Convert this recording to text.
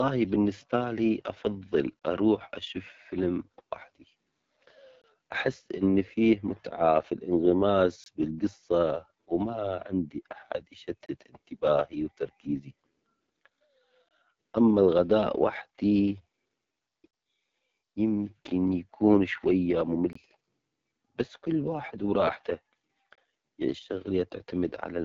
تفضل الذهاب إلى مشاهدة فيلم وحدك أم الذهاب لتناول الغداء وحدك؟